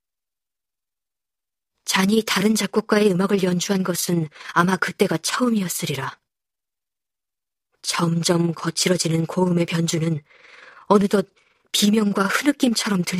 잔이 다른 작곡가의 음악을 연주한 것은 아마 그때가 처음이었으리라. 점점 거칠어지는 고음의 변주는 어느덧 비명과 흐느낌처럼